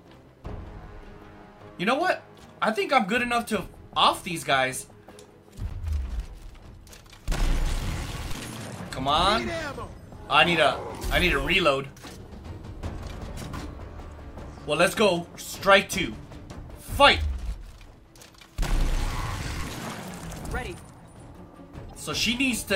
You know what? I think I'm good enough to off these guys. Come on. I need a I need a reload. Well, let's go. Strike two. Fight! Ready. So she needs